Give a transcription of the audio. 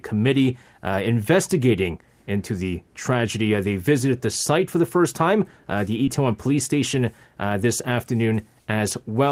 Committee uh, investigating into the tragedy. Uh, they visited the site for the first time, uh, the Itaewon police station, uh, this afternoon as well.